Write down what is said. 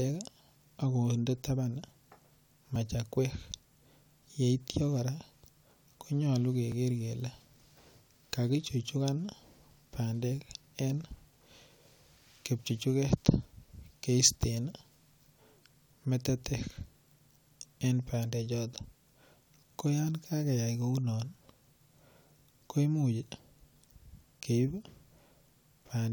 ak konde taban machakwek yeityo kora ko nyolu keger kele kakichuchugan bandek en kipchuchuget keiste en metetek en bandechoto ko yon kakeyai kou non koimuch keib bandek